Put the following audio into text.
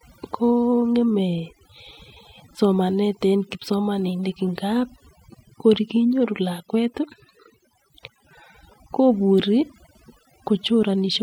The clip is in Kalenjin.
ko ng'emei somanet eng kipsomaninik, ngap kor kenyoru lakwet, koburi kochoranishei